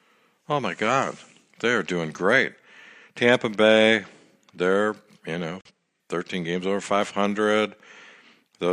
Oh my God, they're doing great. Tampa Bay, they're you know 13 games over 500.